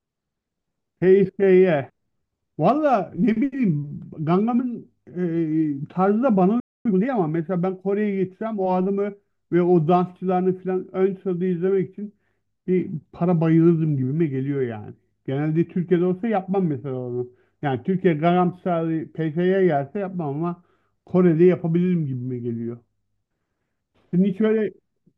HSY. Valla ne bileyim Gangnam'ın e, tarzı da bana uygun değil ama mesela ben Kore'ye gitsem o adamı ve o dansçılarını falan ön sırada izlemek için bir para bayılırdım gibime geliyor yani. Genelde Türkiye'de olsa yapmam mesela onu. Yani Türkiye Gangnam Style'ı PT'ye gelse yapmam ama Kore'de yapabilirim gibime geliyor. Senin hiç öyle